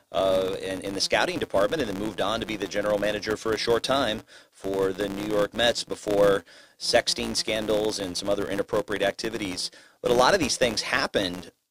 uh, in, in the scouting department and then moved on to be the general manager for a short time for the New York Mets before sexting scandals and some other inappropriate activities. But a lot of these things happened